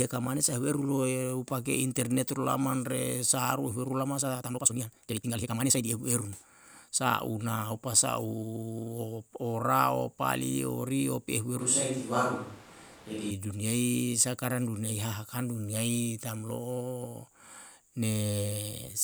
heka mane sa ehu eru loe pake internet rolaman re sa'aru ehu rolama sa tamlo pasonia. jadi tinggal i heka mane sai di ehu eru sa una opa sa'u ora opali ori ope ehu eru sai tiwaru. jadi dunyai sakarang dunyai hahakanu dunyai tamlo'o ne